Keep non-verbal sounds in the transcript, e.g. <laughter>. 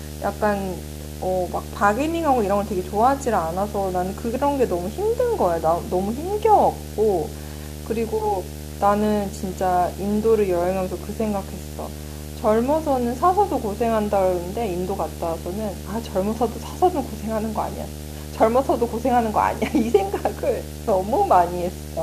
약간 어 막 바게닝하고 이런 걸 되게 좋아하지를 않아서 나는 그런 게 너무 힘든 거야. 나 너무 힘겨웠고 그리고 나는 진짜 인도를 여행하면서 그 생각했어. 젊어서는 사서도 고생한다 그러는데 인도 갔다 와서는 아 젊어서도 사서는 고생하는 거 아니야. 젊어서도 고생하는 거 아니야. <laughs> 이 생각을 너무 많이 했어.